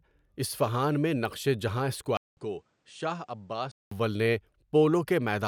Isfahan میں نقشِ جہاں اسکوائر کو شاہ عباس اول نے پولو کے میدان